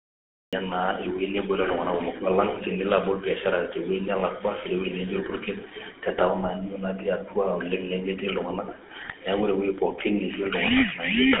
naa eweji neeti iltunganak kumok alang tinilo abol biashara teweji nelakua ashu naijo orpukel, neeku ore ewji netii iltung'anak oleng'